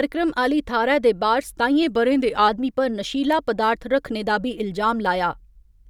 कार्यक्रम आह्‌ली थाह्‌‌‌रै दे बाह्‌‌र सताइयें ब'रें दे आदमी पर नशीला पदार्थ रक्खने दा बी इल्जाम लाया।